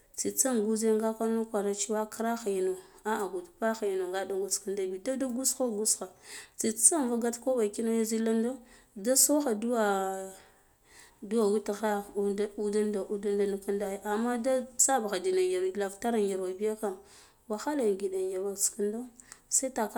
Tsitsa in gwuze nga gwarna garan cewa ah krakha ino ah guduppaha ino nga ɗan gwats kinda bi da du gwuzgwuzha tsitsa invak gat kwuɓo kina ya zilando da sokha duwa duwa witgha uda udando udando kinda ai amma da tsabaka dina yan lartar yarwa na biya kam waklada ngiɗa yarwa tsikindo se takana